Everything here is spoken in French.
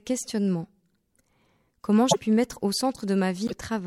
questionnements. Comment pu mettre au centre de ma vie travail,